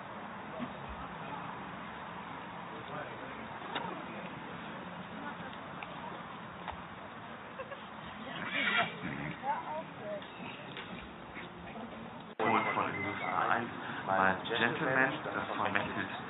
1901 mal Gentleman, das von Mechthild